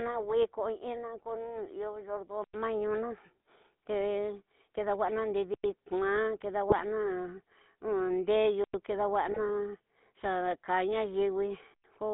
wiko inina ko iyordona ñuna, te kidawa'ana ndi di küa, kida wa'ana ndeyu, kidawa'ana xa kaá ña yiwi ko